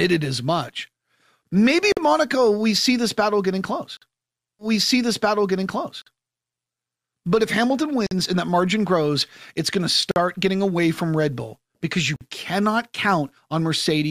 as much. Maybe Monaco, we see this battle getting close. But if Hamilton wins and that margin grows, it's going to start getting away from Red Bull because you cannot count on Mercedes